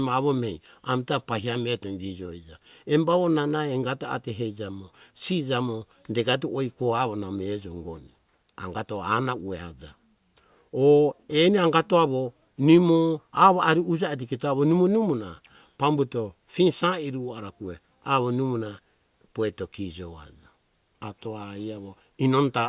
aimo awo mai. Tapai hande eto indijo ija embavo nanai atuea heija mo namomo sija mo dekatoi fone angato anaue aja o eni angato awo nimo awo ari ujai eto kito awo nimo nuha pambuto fing sang ire uea arako ueh awo pojeto kijo aja. Horo ai awo inonota